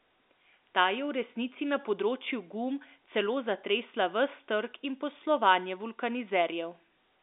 Ta je v resnici na področju gum celo zatresla ves trg in poslovanje vulkanizerjev.